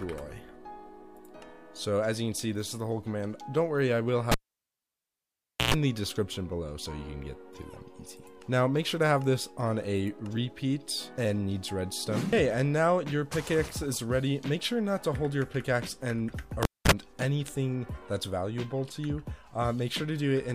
so as you can see, this is the whole command. Don't worry, I will have in the description below so you can get to them easy. Now make sure to have this on a repeat and needs redstone. Okay, and now your pickaxe is ready. Make sure not to hold your pickaxe and around anything that's valuable to you. Uh, make sure to do it in